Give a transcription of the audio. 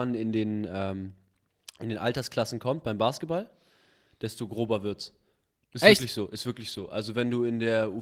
man in den, ähm, in den Altersklassen kommt beim Basketball, desto grober wird's. Ist Echt? wirklich so, ist wirklich so. Also wenn du in der